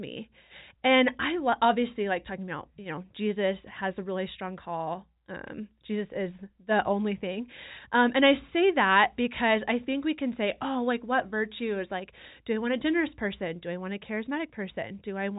me. And I lo- obviously like talking about, you know, Jesus has a really strong call um, Jesus is the only thing. Um, and I say that because I think we can say, oh, like what virtue is like, do I want a generous person? Do I want a charismatic person? Do I